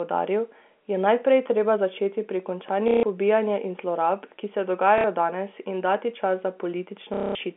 poudaril, je najprej treba začeti pri končanju pobijanja in zlorab, ki se dogajajo danes, in dati čas za politično rešitev.